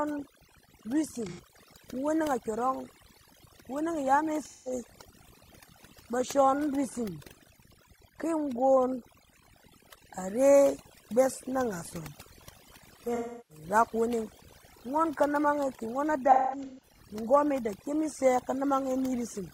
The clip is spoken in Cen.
risim, kuweneng akyɔrɔng, kuweneng yame bashon risim, ki nggon are bɛs na angas ngɔn fɛ ra kuweneng. Ngɔn kanamang e kɛ ngɔn ada ayi, nggɔ me, da kyem i sɛ kanamang e ni risim,